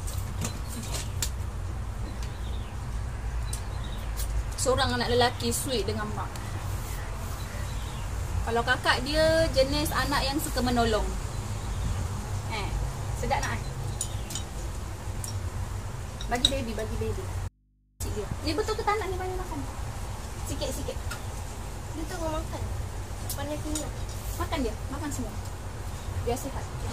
Seorang anak lelaki sweet dengan mak. Kalau kakak dia jenis anak yang suka menolong. Eh, sedap nak eh? Bagi baby, bagi baby. Nasi dia. Ni betul ke tak nak ni banyak makan? Sikit-sikit dia tengah makan makan dia makan semua dia sihat